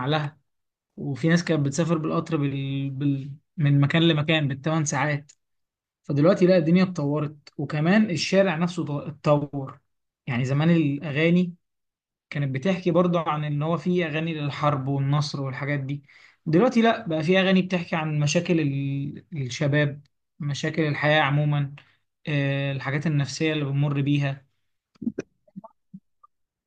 لها وفي ناس كانت بتسافر بالقطر بال... بال... من مكان لمكان بالثمان ساعات فدلوقتي لا الدنيا اتطورت وكمان الشارع نفسه اتطور يعني زمان الأغاني كانت بتحكي برضه عن ان هو في اغاني للحرب والنصر والحاجات دي دلوقتي لا بقى في اغاني بتحكي عن مشاكل ال- الشباب مشاكل الحياة عموما آه، الحاجات النفسية اللي بنمر بيها